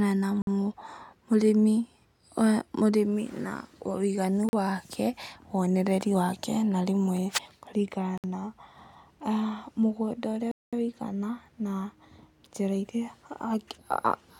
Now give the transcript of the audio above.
na mũrĩmi, mũrĩmi na woiganu wake, wonereru wake na rĩmwe mũgũnda ũrĩa wũigana na njĩra iria